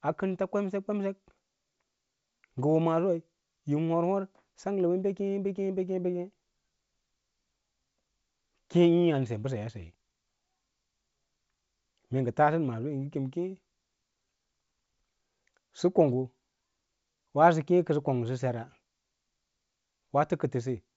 akənta kevemsek kvemsek ngə hoo maasoíyín hav hov sanggme bəkěěbəkeẽ bəkeẽ bəkeẽ keẽ yi an sen mbəseyaaya saiye mee tassən maasoyi ngə kem keẽ sə konggo waaso kem sə kong sə sere waato kə tə se